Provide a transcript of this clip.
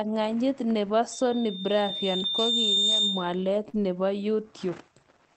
Ptang'anyit nebo Sony Bravia ke gem walet nebo youtube